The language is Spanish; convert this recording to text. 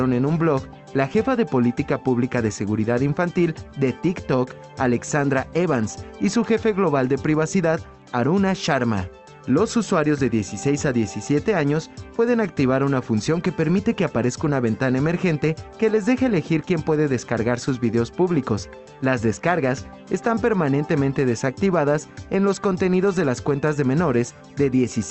en un blog la jefa de política pública de seguridad infantil de TikTok, Alexandra Evans, y su jefe global de privacidad, Aruna Sharma los usuarios de 16 a 17 años pueden activar una función que permite que aparezca una ventana emergente que les deje elegir quién puede descargar sus videos públicos. Las descargas están permanentemente desactivadas en los contenidos de las cuentas de menores de 16